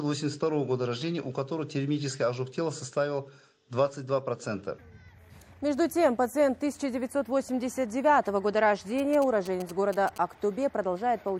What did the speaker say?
1982 года рождения, у которого термический ожог тела составил 22%. Между тем, пациент 1989 года рождения, уроженец города Актубе, продолжает получать